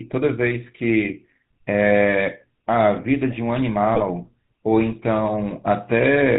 toda vez que é, a vida de um animal, ou então até